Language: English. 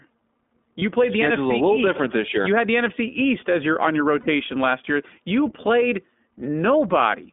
You played the NFC a little East. different this year. You had the NFC East as your on your rotation last year. You played nobody